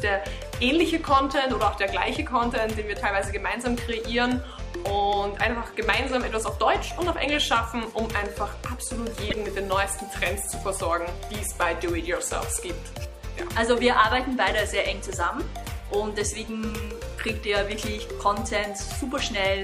der ähnliche Content oder auch der gleiche Content, den wir teilweise gemeinsam kreieren und einfach gemeinsam etwas auf Deutsch und auf Englisch schaffen, um einfach absolut jeden mit den neuesten Trends zu versorgen, die es bei Do-It-Yourselfs gibt. Ja. Also wir arbeiten beide sehr eng zusammen und deswegen kriegt ihr wirklich Content super schnell,